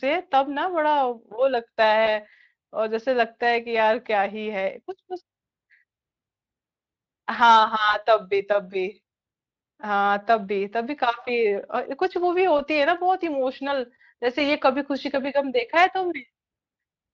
से तब ना बड़ा वो लगता है और जैसे लगता है कि यार क्या ही है कुछ कुछ हाँ हाँ तब भी तब भी हाँ तब भी तब भी काफी और कुछ मूवी होती है ना बहुत इमोशनल जैसे ये कभी खुशी कभी गम देखा है तुमने